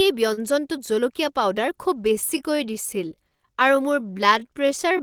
এই ব্যঞ্জনটোত জলকীয়া পাউডাৰ খুব বেছিকৈ দিছিল আৰু মোৰ ব্লাড প্ৰেছাৰ